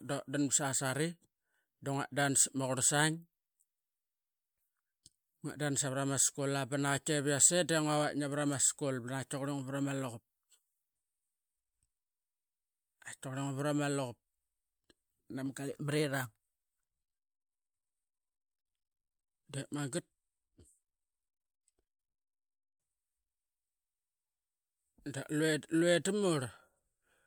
dutdan sasari du ngu atdan sap ma qurlsaing. Ngu atdan savarama school a biasi de ngu await navarama school ba naqaitki qurlingua varama luqup da ngu atakmat nama galipmatirang. Dep mangat da lue da murl